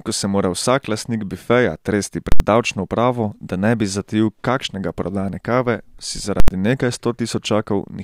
ko se mora vsak lastnik bifeja tresti pred davčno upravo, da ne bi zatajil kakšnega prodane kave, si zaradi nekaj sto tisočakov